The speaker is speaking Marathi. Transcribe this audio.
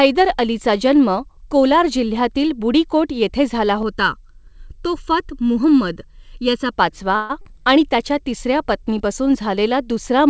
हैदर अलीचा जन्म कोलार जिल्ह्यातील बुडीकोट येथे झाला होता , तो फथ मुहम्मद याचा पाचवा आणि त्याच्या तिसऱ्या पत्नीपासून झालेला दुसरा